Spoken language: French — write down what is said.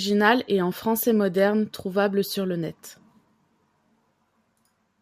original et en français moderne trouvable sur le net.